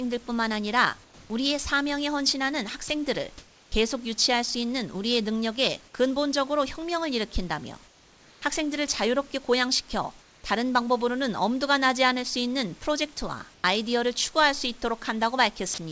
학생들뿐만 아니라 우리의 사명에 헌신하는 학생들을 계속 유치할 수 있는 우리의 능력에 근본적으로 혁명을 일으킨다며 학생들을 자유롭게 고양시켜 다른 방법으로는 엄두가 나지 않을 수 있는 프로젝트와 아이디어를 추구할 수 있도록 한다고 밝혔습니다.